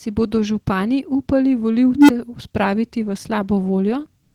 Si bodo župani upali volivce spraviti v slabo voljo?